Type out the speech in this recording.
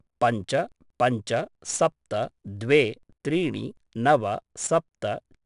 पञ्च पञ्च सप्त द्वे त्रीणि नव सप्त